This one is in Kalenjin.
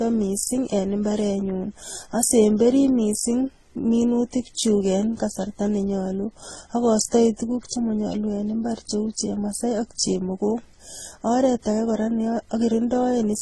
mising en imbarenyun. Osemberi mising minutikchuk en kasarta nenyolu, okostoi tukuk chomonyolu en imbarenyun cheu chemasai ak chemokong ak oret ake neokirindoen